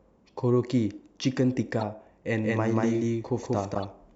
Korokke Chicken Tikka and Maili Kofta